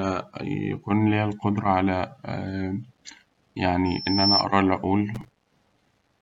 أنا يكون ليا القدرة على إن أنا أقرأ العقول.